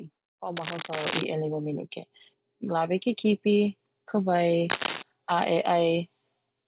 hoʻomakaukau i ʻelima minuke lawe ke kipi, ka wai aʻe ai